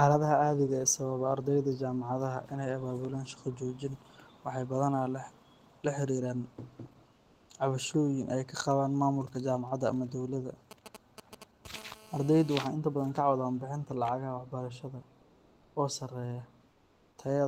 Xaaladaha caadiga ah ee sababa ardeyda jaamacadaha inay abaabulaan shaqo joojin waxay badanaa la xiriiraan cabashooyin ay ka qabaan maamulka jaamacadda ama dowladda. Ardeydu waxay inta badan ka cawdaan bixinta lacagaha waxbarashada oo sareeya, tayada